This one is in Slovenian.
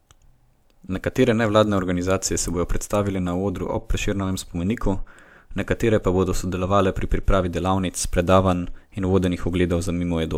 Nekatere nevladne organizacije se bodo predstavile na odru ob Prešernovem spomeniku, nekatere pa bodo sodelovale pri pripravi delavnic, predavanj in vodenih ogledov za mimoidoče.